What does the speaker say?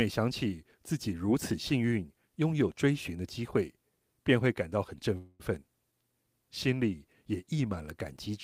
每想起自己如此幸运，拥有追寻的机会，便会感到很振奋，心里也溢满了感激之